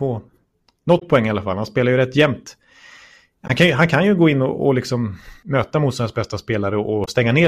få något poäng i alla fall. Han spelar ju rätt jämnt. Han kan, han kan ju gå in och, och liksom möta motståndarens bästa spelare och, och, stänga ner